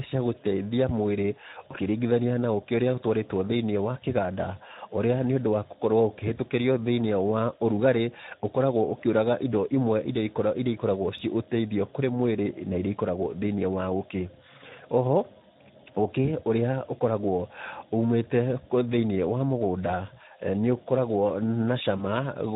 cia gũteithia mwĩrĩ ũkĩringithania na ũkĩ ũrĩa ũtwarĩtwo thĩinĩ wa kĩganda, ũrĩa nĩ ũndũ wa gũkorwo ũkĩhetũkĩrio thĩinĩ wa ũrugarĩ, ũkoragwo ũkĩũraga indo imwe iria iko iria ikoragwo ciĩ ũteithio kũrĩ mwĩrĩ, na iria ikoragwo thĩinĩ wa ũkĩ, oho ũkĩ ũrĩa ũkoragwo umĩte thĩinĩ wa mũgũnda, nĩ ũkoragwo na cama